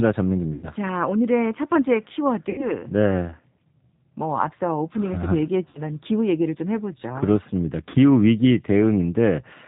전민기입니다. 자, 오늘의 첫 번째 키워드. 네. 뭐 앞서 오프닝에서도 아. 얘기했지만 기후 얘기를 좀 해보죠. 그렇습니다. 기후 위기 대응인데